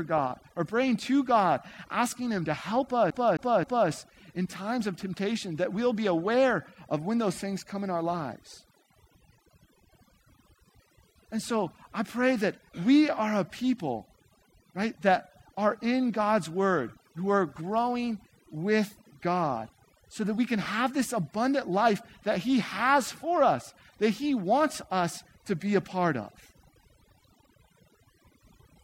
God or praying to God, asking Him to help us in times of temptation that we'll be aware of when those things come in our lives. And so I pray that we are a people, right, that are in God's Word, who are growing with God so that we can have this abundant life that He has for us, that He wants us to be a part of.